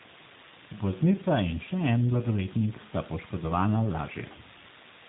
Voznica in še en mladoletnik sta poškodovana lažje.